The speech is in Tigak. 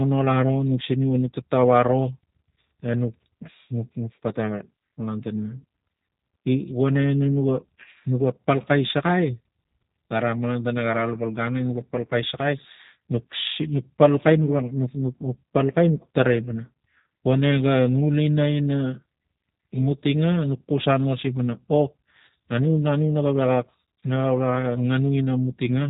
nonol aro nuk sinuk enuk tatuk aro enuk nukk nuk- nuk pata malan gi- gi vonegina nu nuga palxai saxai gara mala tana lo ta ganang nuga palxai saxai nuk sin nuk palxai nuk- nuk palxai nuk tarai pana uneng ga ngulina ina mutinga nuk xus anosi pana o naniu naniu naga vexa naga vexa nganu ina mutunga